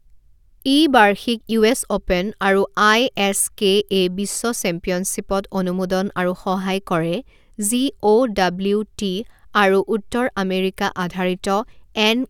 ই বাৰ্ষিক U S open আৰু I S K A বিশ্ব চেম্পিয়নশ্বিপত অনুমোদন আৰু সহায় কৰে যি অ' ডব্লিউটি আৰু উত্তৰ আমেৰিকা আধাৰিত এন